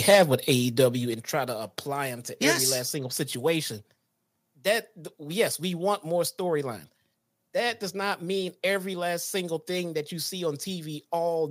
have with AEW and try to apply them to yes. every last single situation. That yes, we want more storyline. That does not mean every last single thing that you see on TV all